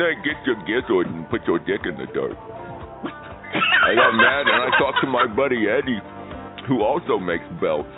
that get you gizzard and put your dick in the dirt? I got mad and I talked to my buddy Eddie, who also makes belts.